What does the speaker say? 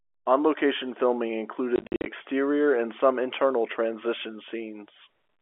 On-location filming included the exterior and some internal transition scenes.